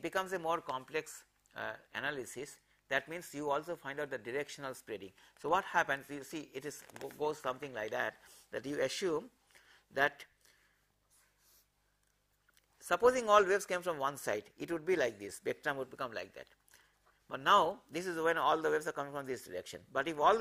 becomes a more complex uh, analysis that means you also find out the directional spreading. So, what happens you see it is goes something like that that you assume that supposing all waves came from one side it would be like this spectrum would become like that. But now this is when all the waves are coming from this direction but if all the